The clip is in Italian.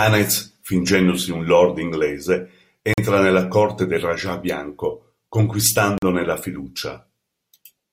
Yanez, fingendosi un Lord inglese, entra alla corte del Rajah bianco, conquistandone la fiducia.